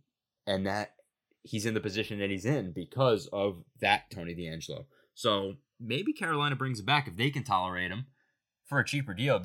and that he's in the position that he's in because of that Tony DeAngelo. So maybe Carolina brings it back if they can tolerate him for a cheaper deal